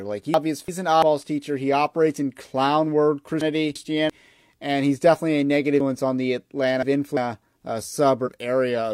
like he's an obvious false teacher. He operates in clown world Christianity, and he's definitely a negative influence on the Atlanta uh, suburb area of